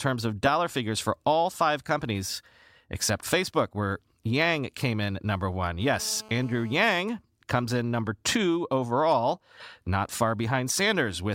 terms of dollar figures for all five companies, except Facebook, where Yang came in number one. Yes, Andrew Yang comes in number two overall, not far behind Sanders with